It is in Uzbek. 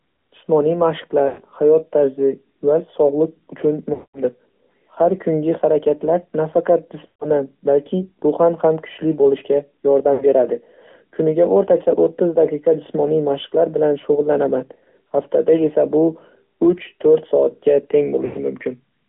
Jismoniy mashqlar hayot tarzi va sog‘liq uchun Har kungi harakatlar nafaqat jismonan balki ruhan ham kuchli bo‘lishga yordam beradi. Kuniga o‘rtacha o'ttiz daqiqa jismoniy mashqlar bilan shug‘ullanaman, haftada esa bu uch-to'rt soatga teng bo‘lishi mumkin.